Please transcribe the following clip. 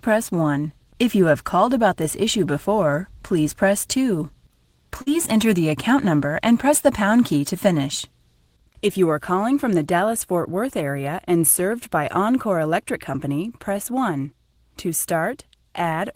press 1. If you have called about this issue before, please press 2. Please enter the account number and press the pound key to finish. If you are calling from the Dallas Fort Worth area and served by Oncor Electric Company, press 1. To start, add,